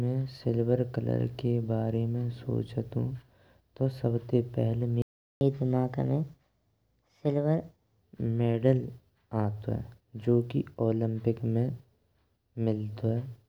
मैं silver colour के बारे में सोचंतु तो सबते पहेल मेंये दिमाग में सिल्वर मेडल आंतुए। जो कि ओलम्पिक में मिलतुए